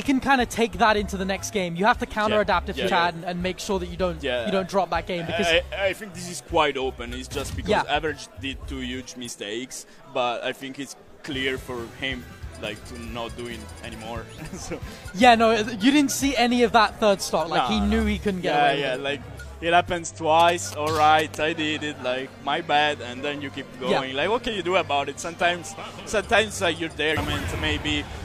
can kind of take that into the next game. You have to counter adapt if you're Chad and, and, make sure that you don't you don't drop that game because I, I, think this is quite open. It's just because Average did two huge mistakes, but I think it's clear for him like to not doing anymore. so. Yeah, no, you didn't see any of that third stock. Like no, he knew he couldn't get yeah, away. Yeah, yeah, like it happens twice. All right, I did it. Like my bad, and then you keep going. Yeah. Like what can you do about it? Sometimes, sometimes like you're there. tournament. Maybe